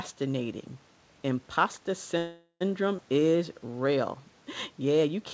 procrastinating. Imposter syndrome is real. Yeah, you